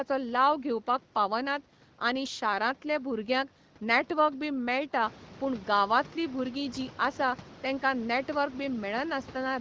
ताचो लाव घेंवपाक पावनात आनी शारांतले भुरग्यांक नॅटवर्क बी मेळटा पूण गांवांतली भुरगीं जीं आसा तेंकां नॅटवर्क बी मेळनासतना